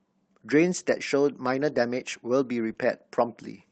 drains that show minor damage will be repaired promptly